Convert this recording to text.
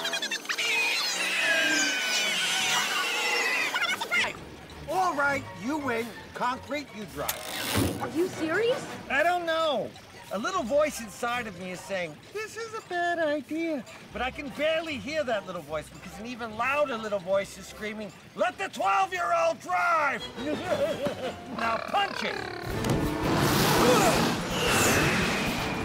red light, red light, red light! Someone else should drive. All right, you win. Concrete, you drive. Are you serious? I don't know. A little voice inside of me is saying, this is a bad idea. But I can barely hear that little voice because an even louder little voice is screaming, let the 12-year-old drive! now punch it!